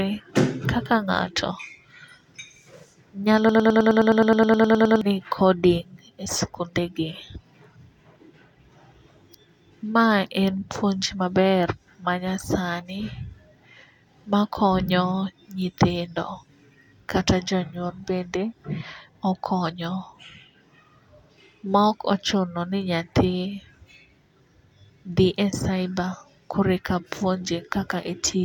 kaka ng'ato nyalo ni coding e skunde gi. Mae en puonj maber manyasani makonyo nyithindo. Kata jonyuol bende okonyo ma ok ochuno ni nyathi dhi e cyber kore ka puonje kaka itimo.